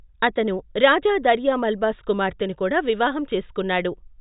అతను రాజా దర్యా మల్భాస్ కుమార్తెను కూడా వివాహం చేసుకున్నాడు.